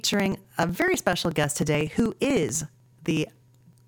featuring a very special guest today who is the